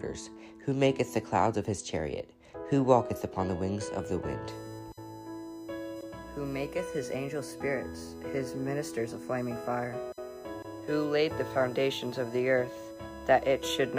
waters, who maketh the clouds of his chariot, who walketh upon the wings of the wind. Who maketh his angels spirits, his ministers of flaming fire who laid the foundations of the earth, that it should